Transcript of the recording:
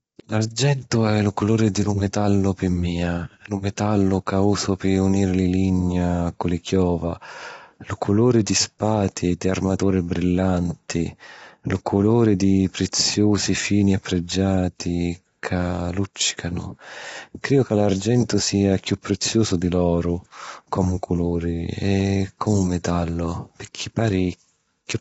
L'argentu è lu culuri di lu metallu pi mia. Lu metallu ca usu pi uniri li ligna cu li chiova, lu culuri di spati e di armaturi brillanti, lu culuri di preziusi fini e pregiati ca lùccicanu. Criu ca l'argentu sia chiu preziusu di l'oru, comu culuri e comu metallu, picchì pari chiù